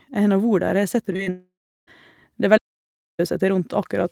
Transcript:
Jeg har nå vore der, jeg har sett ruinene, det er hodet sitt i rundt akkurat